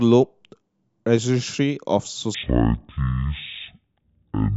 Loop Registry of Societies and